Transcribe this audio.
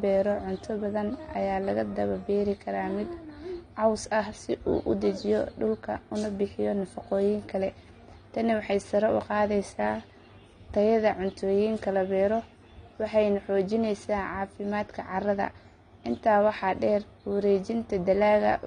lagabero cunta badan aya lagadawa beri karaa mid coos ah si udajiyo nafagoyinka , taani waxay korugadeysa tayada cuntoyinka waxayna hojinaysa cafimadka carada inta waxa deer warejinta dalaqaa,